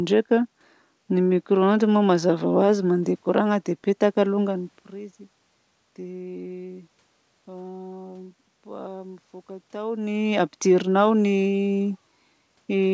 ndraika ny micro-ondes moa mazava ho azy mandeha courant dia apetaka alôngany ny prise dia mivoaka tao ny ampidirina ao ny